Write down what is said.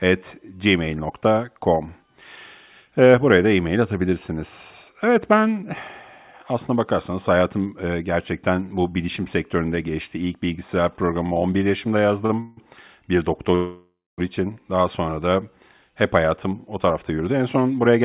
at gmail.com. Buraya da e-mail atabilirsiniz. Evet ben Aslına bakarsanız hayatım e, gerçekten bu bilişim sektöründe geçti. İlk bilgisayar programı 11 yaşımda yazdım bir doktor için. Daha sonra da hep hayatım o tarafta yürüdü. En son buraya